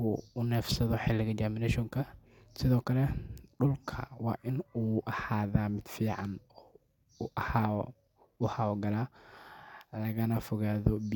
uu u neefsado xilliga germination-ka. Sidoo kale, dhulka waa in uu ahaadaa mid si fiican u hawo-gala, lagana fogaado